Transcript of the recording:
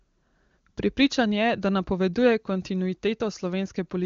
Prepričan je, da napoveduje kontinuiteto slovenske